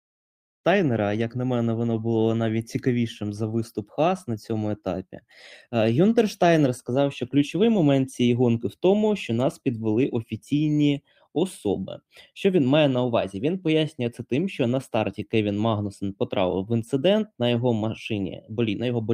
Гюнтера Штайнера. Як на мене, воно було навіть цікавішим за виступ Хас на цьому етапі. Е, Гюнтер Штайнер сказав, що ключовий момент цієї гонки в тому, що нас підвели офіційні особи. Що він має на увазі? Він пояснює це тим, що на старті Кевін Магнусен потрапив в інцидент на його машині, болі, на його